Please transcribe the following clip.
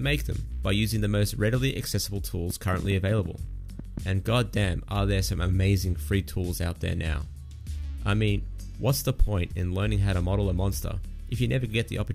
make them by using the most readily accessible tools currently available. And goddamn, are there some amazing free tools out there now. I mean, what's the point in learning how to model a monster if you never get the